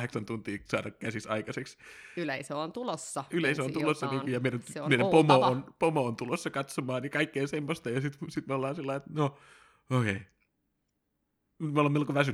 tuntia saada käsis aikaiseksi. Yleisö on tulossa. Yleisö on tulossa, niin kuin, ja meidän, on meidän pomo, on, pomo on tulossa katsomaan, niin kaikkea semmoista, ja sitten sit me ollaan sillä että no, okei. Okay. Me ollaan melko